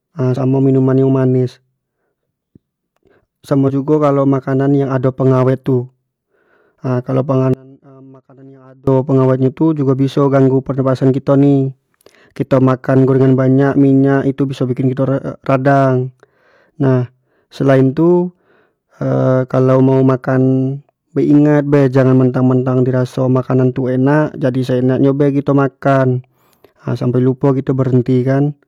samo minuman yang manis, samo jugo dengan makanan yang ado pengawet tu kalau panganan ado pengawet tu jugo biso ganggu pernapasan kito ni, kito makan gorengan banyak, minyak itu biso bikin kito radang, nah selain tu kalau mau makan be ingat be jangan mentang- mentang di raso makanan tu enak jadi bisa se enak tu be kito makan, sampai kito lupo berhenti kan.